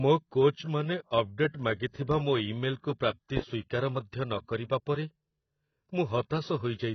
ମୋ କୋଚ୍‌‌ମାନେ ଅପଡେଟ୍ ମାଗିଥିବା ମୋ ଇମେଲ୍‌କୁ ପ୍ରାପ୍ତି ସ୍ୱୀକାର ମଧ୍ୟ ନକରିବା ପରେ ମୁଁ ହତାଶ ହୋଇଯାଇଥିଲି।